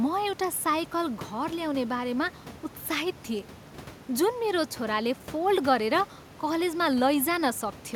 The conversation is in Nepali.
म एउटा साइकल घर ल्याउने बारेमा उत्साहित थिएँ जुन मेरो छोराले फोल्ड गरेर कलेजमा लैजान सक्थ्यो।